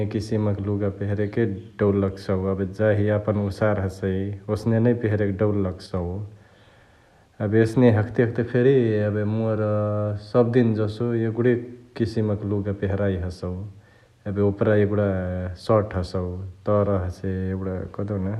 किसिमक लुगा पेहेरेके डौल लगसौ एबे जाही यापन उसार हसै ओसने नै पेहेरेके डौल लगसौ । एबे यसने हख्ते हख्से फेरी एबे मोर सबदिन जसो एगुडे किसिमक लुगा पेहराइ हसौ, एबे ओपरा एगुडा सर्ट हसौ तर हसे एगुडा कहदेउन